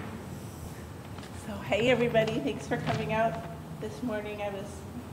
So, hey everybody, thanks for coming out this morning. I was